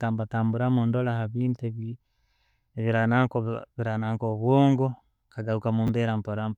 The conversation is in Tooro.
ntamburatamburamu nendorae ha bintu ebira nanka obwongo nkagaruka mumbera mporampora.